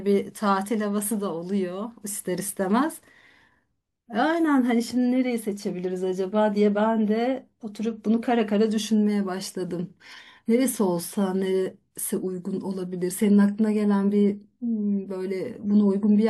bir tatil havası da oluyor ister istemez. Aynen hani şimdi nereyi seçebiliriz acaba diye ben de oturup bunu kara kara düşünmeye başladım. Neresi olsa neresi uygun olabilir? Senin aklına gelen bir hmm, böyle buna uygun bir